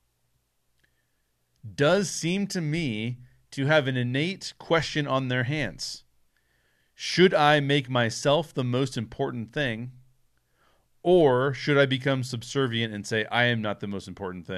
does seem to me to have an innate question on their hands. Should I make myself the most important thing? Or should I become subservient and say, I am not the most important